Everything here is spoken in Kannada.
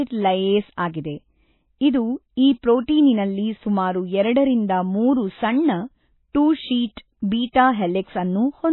ಲೈಏಸ್ ಆಗಿದೆ ಇದು ಈ ಪ್ರೋಟೀನಿನಲ್ಲಿ ಸುಮಾರು ಎರಡರಿಂದ ಮೂರು ಸಣ್ಣ ಟೂ ಶೀಟ್ ಬೀಟಾ ಹೆಲಿಕ್ಸ್ ಅನ್ನು